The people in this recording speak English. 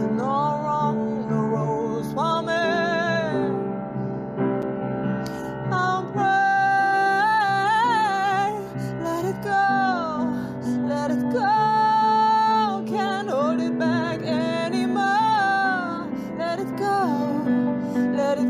no wrong, no rules for me I'll pray, let it go, let it go Can't hold it back anymore Let it go, let it